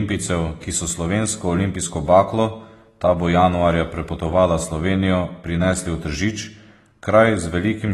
olimpijcev, ki so slovensko olimpijsko baklo, ta bo januarja prepotovala Slovenijo, prinesli v Tržič, kraj z velikim